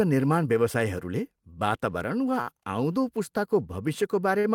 निर्माणव्यवसायीहरूले वातावरण वा आउँदो पुस्ताको भविष्यको बारेमा